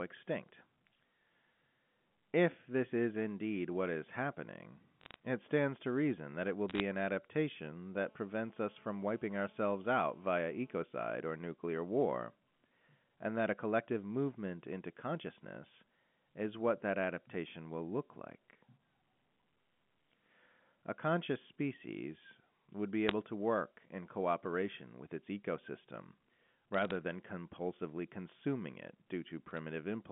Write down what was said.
extinct. If this is indeed what is happening, it stands to reason that it will be an adaptation that prevents us from wiping ourselves out via ecocide or nuclear war, and that a collective movement into consciousness is what that adaptation will look like. A conscious species would be able to work in cooperation with its ecosystem rather than compulsively consuming it due to primitive